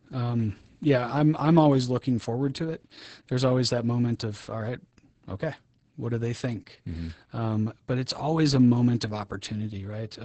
um, yeah. I'm I'm always looking forward to it. There's always that moment of all right, okay, what do they think? Mm-hmm. Um, but it's always a moment of opportunity, right? Uh,